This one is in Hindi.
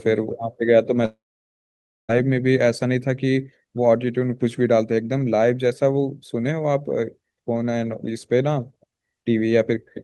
फिर वहाँ पे गया तो मैं लाइव में भी ऐसा नहीं था कि वो ऑटोट्यून कुछ भी डालते एकदम लाइव जैसा वो सुने हो आप फोन एंड इस पे ना टीवी या फिर कहीं